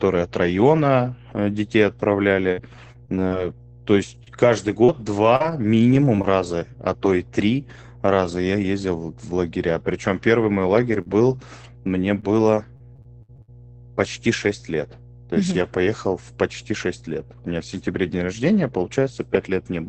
которые от района э, детей отправляли. Э, то есть каждый год два минимум раза, а то и три раза я ездил в лагеря. Причем первый мой лагерь был, мне было почти 6 лет. То есть угу. я поехал в почти 6 лет. У меня в сентябре день рождения, получается, 5 лет мне